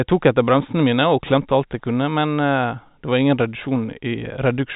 jeg tok etter bremsene mine og klemte alt jeg kunne, men det var ingen redusjon i reduksjon